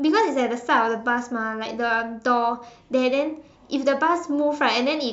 because it's at the side of the bus mah like the door there then if the bus move right and then it